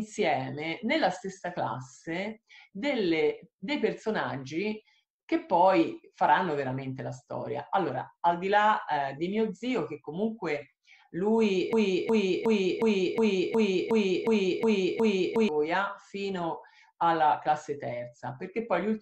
insieme nella stessa classe delle, dei personaggi che poi faranno veramente la storia. Allora, al di là eh, di mio zio, che comunque lui Pistoia fino alla classe terza, perché poi gli ultimi